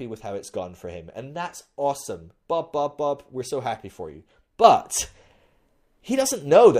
with how it's gone for him. And that's awesome. Bob, Bob, Bob, we're so happy for you. But he doesn't know that